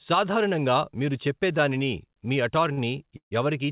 సాధారణంగా మీరు చెప్పేదానిని, మీ అటార్నీ ఎవరికీ